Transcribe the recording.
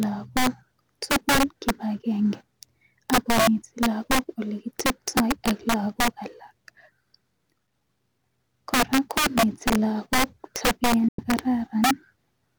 lakok tugul kipagenge akoneti lakok ole kiteptoi ak lakok alak kora koneti lakok tablet nekararan